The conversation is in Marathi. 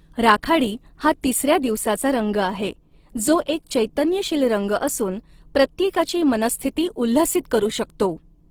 राखाडी हा तिसर्या दिवसाचा रंग आहे, जो एक चैतन्यशील रंग असून प्रत्येकाची मनःस्थिती उल्हसित करू शकतो.